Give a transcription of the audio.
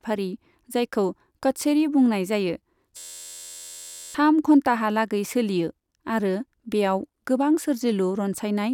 हाबाफारि जायखौ कच्छेरी बुंनाय जायो, थाम घन्टाहालागै सोलियो, आरो बेयाव गोबां सोर्जिलु रनसायनाय